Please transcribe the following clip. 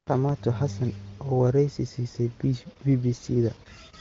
Ramatu Hassan oo wareysi siisay BBC-da.